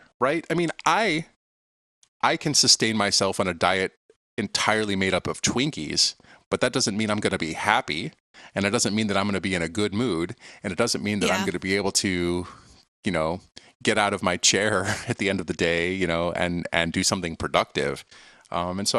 right? I mean, I I can sustain myself on a diet entirely made up of Twinkies, but that doesn't mean I'm going to be happy, and it doesn't mean that I'm going to be in a good mood, and it doesn't mean that yeah. I'm going to be able to, you know, get out of my chair at the end of the day, you know, and and do something productive. Um, and so